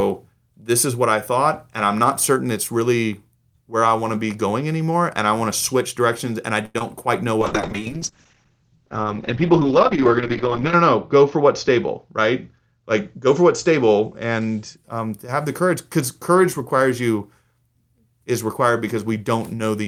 this is what I thought, and I'm not certain it's really where I want to be going anymore, and I want to switch directions, and I don't quite know what that means. Um, and people who love you are going to be going, no, no, no, go for what's stable, right? like go for what's stable and um, have the courage because courage requires you is required because we don't know the